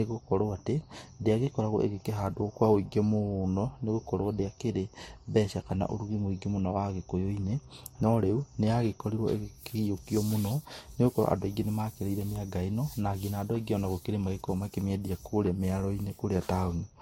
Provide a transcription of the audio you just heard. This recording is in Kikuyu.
gũkorwo atĩ ndĩagĩkoragwo ĩgĩkĩhandwo kwa wíĩngĩ mũno nĩ gũkorwo ndĩakĩrĩ mbeca kana ũrugi mũingĩ muno wa gĩkũyũ-ĩnĩ, no rĩu nĩ yagĩkorirwo ĩgĩkĩyũkio mũno nĩ gũkorwo andũ aingĩ nĩ makĩrĩire mĩanga ĩno na nginya andũ aingĩ ona gũkĩrĩ magĩkoragwo makĩmĩendia kũũria mĩaro-ĩnĩ, kũũria taoni.